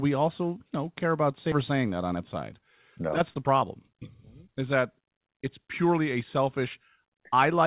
we also you know care about safety. ever saying that on that side. No. That's the problem. Is that it's purely a selfish. I like